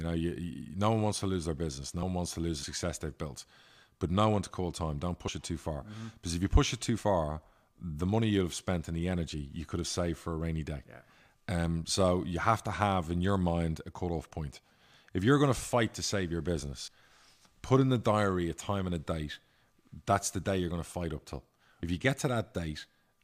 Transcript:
know you, you, no one wants to lose their business no one wants to lose success they've built but no one to call time don't push it too far mm-hmm. because if you push it too far the money you will have spent and the energy you could have saved for a rainy day yeah um, so you have to have in your mind a cutoff point. If you're going to fight to save your business, put in the diary a time and a date. That's the day you're going to fight up till. If you get to that date